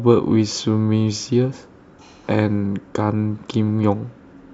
Albert Winsemius and Gan Kim Yong